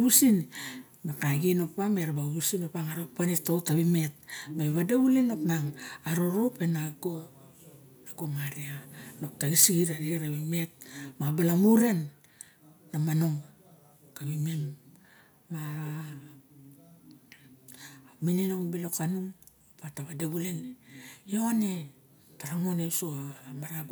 wuwusin ma kaien opa auk paine sa ot tawernet ona roiop pe nago maria lok taxisixit arixe tawi met na manong kawimem ma mininong silok kanung opa ta wade xulen ione?